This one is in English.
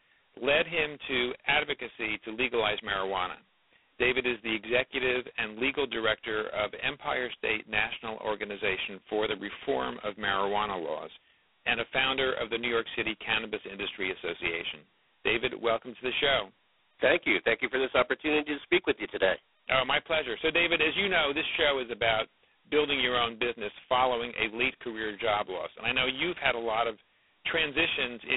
led him to advocacy to legalize marijuana. David is the executive and legal director of Empire State National Organization for the Reform of Marijuana Laws and a founder of the New York City Cannabis Industry Association. David, welcome to the show. Thank you. Thank you for this opportunity to speak with you today. Oh, my pleasure. So, David, as you know, this show is about building your own business following a late career job loss. And I know you've had a lot of transitions in